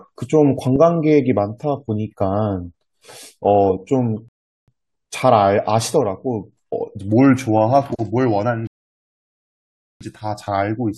그 좀 관광객이 많다 보니까 어, 좀 잘 아시더라고. 어, 뭘 좋아하고 뭘 원하는지 다 잘 알고